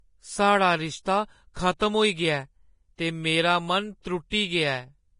साढ़ा रिश्ता खतम होई गेआ ऐ ते मेरा मन त्रुट्टी गेआ ऐ।